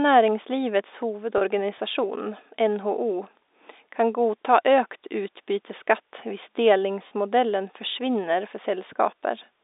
Næringslivets Hovedorganisasjon (NHO) kan godta økt utbytteskatt hvis delingsmodellen forsvinner for selskaper.